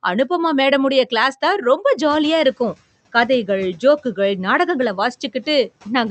அனுபமா மேடம்முடைய கிளாஸ்தான் ரொம்ப ஜாலியா இருக்கும். கதைகள், ஜோக்குகள், நாடகங்களை வாசிச்சுக்கிட்டு நாங்க